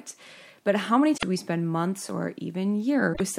But how many do we spend months or even years with